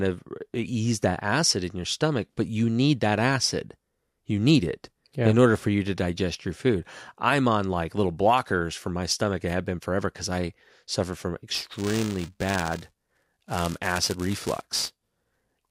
of ease that acid in your stomach but you need that acid you need it yeah. in order for you to digest your food i'm on like little blockers for my stomach i have been forever because i suffer from extremely bad um, acid reflux